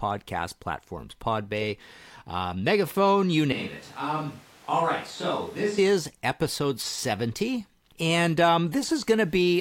podcast platforms Podbay, uh, Megaphone, you name it. Um, all right, so this is episode 70 and um, this is going to be,